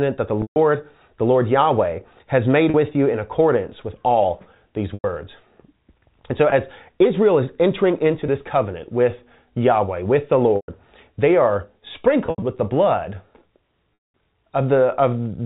that the Lord, the Lord Yahweh, has made with you in accordance with all these words. And so, as Israel is entering into this covenant with Yahweh, with the Lord, they are sprinkled with the blood of the, of